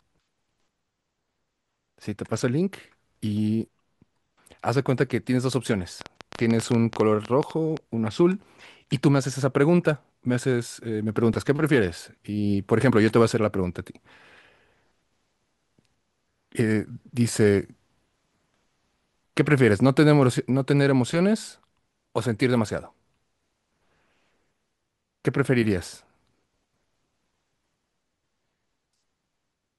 Si te paso el link y haz de cuenta que tienes dos opciones. Tienes un color rojo, un azul, y tú me haces esa pregunta. Me haces, eh, me preguntas, ¿qué prefieres? Y, por ejemplo, yo te voy a hacer la pregunta a ti. Eh, dice, ¿qué prefieres? ¿No tener, emoci- no tener emociones o sentir demasiado? ¿Qué preferirías?